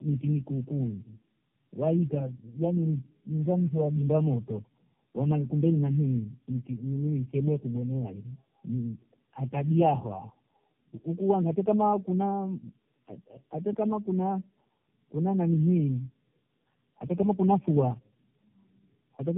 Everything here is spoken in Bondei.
miti mikuu kuu hii, waika yaani ingamtu agimba moto wama ikumbili nanii mki sehemu ya kugonea ile ni atagiahwa, huku wanga hata kama kuna hata kama kuna nanihii hata kama kuna fua hata